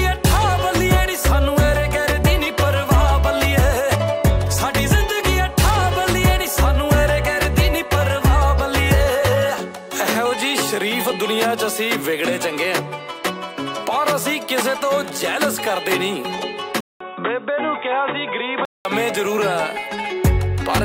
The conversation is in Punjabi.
ਜੀ ਸ਼ਰੀਫ ਦੁਨੀਆ 'ਚ ਅਸੀਂ ਵਿਗੜੇ ਚੰਗੇ ਆ ਪਰ ਅਸੀਂ ਕਿਸੇ ਤੋਂ ਜੈਲਸ ਕਰਦੇ ਨਹੀਂ ਬੇਬੇ ਨੂੰ ਕਿਹਾ ਸੀ ਗਰੀਬ ਜੰਮੇ ਜ਼ਰੂਰ ਆ ਪਰ